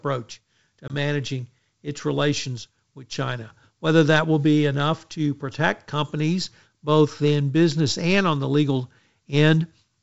approach to managing its relations with China. Whether that will be enough to protect companies, both in business and on the legal end,